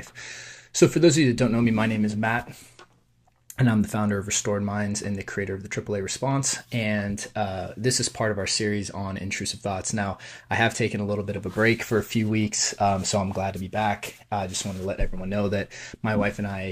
life. So, for those of you that don't know me, my name is Matt and I'm the founder of Restored Minds and the creator of the AAA Response. And uh, this is part of our series on intrusive thoughts. Now, I have taken a little bit of a break for a few weeks, um, so I'm glad to be back. I uh, just wanted to let everyone know that my wife and I,